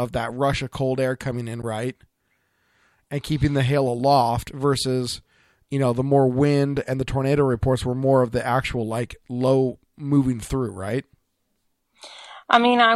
of that rush of cold air coming in, right? And keeping the hail aloft versus, you know, the more wind and the tornado reports were more of the actual like low moving through, right? I mean, I